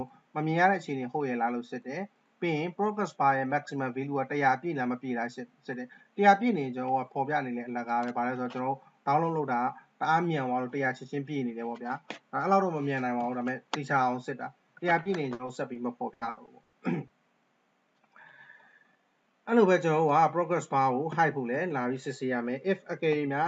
ို့မမြင်ရတဲ့အခြေအနေဟုတ်ရဲ့လားလို့စစ်တယ်ပြီးရင် progress bar ရဲ့ maximum value က100ပြည့်လားမပြည့်လားစစ်တယ်100ပြည့်နေကျွန်တော်ကပေါ်ပြနေလဲအလကားပဲဘာလဲဆိုတော့ကျွန်တော် download လုပ်တာတအားမြန်သွားလို့100ချက်ချင်းပြည့်နေတယ်ပေါ့ဗျာအဲ့လောက်တော့မမြန်နိုင်ပါဘူးဒါပေမဲ့တိကျအောင်စစ်တာ100ပြည့်နေကျွန်တော်ဆက်ပြီးမပေါ်ပြတော့ဘူးပေါ့အဲ့လိုပဲကျွန်တော်တို့က progress bar ကို height ဖို့လဲလာပြီးစစ်ဆေးရမယ် if အကယ်၍များ